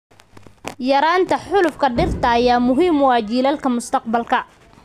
Yaraynta xaalufka dhirta ayaa muhiim u ah jiilalka mustaqbalka.